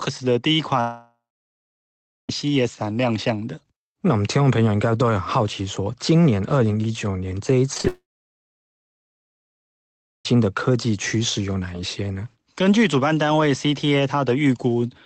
Focus 的第一款CES 展亮相的。那我们听众朋友应该都很好奇，说今年二零一九年这一次新的科技趋势有哪一些呢？根据主办单位 CTA 它的预估，